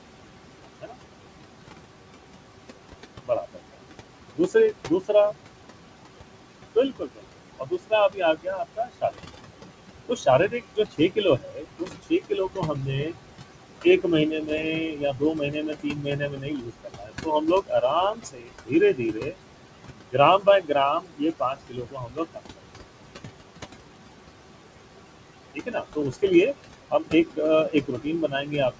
है ना बढ़ाता ही बढ़ाता दूसरे दूसरा बिल्कुल बिल्कुल और दूसरा अभी आ गया आपका शारीरिक तो शारीरिक जो छह किलो है उस छह किलो को हमने एक महीने में या दो महीने में तीन महीने में नहीं लूज करना है। इसको हम लोग आराम से धीरे धीरे ग्राम बाय ग्राम ये पांच किलो को हम लोग कम करेंगे ठीक है ना तो उसके लिए हम एक अ, एक रूटीन बनाएंगे आपका एक